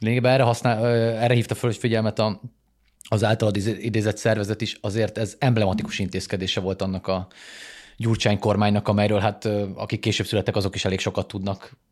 lényegében erre, használ, erre hívta föl figyelmet a, az általad izé, idézett szervezet is, azért ez emblematikus intézkedése volt annak a Gyurcsány kormánynak, amelyről hát akik később születtek, azok is elég sokat tudnak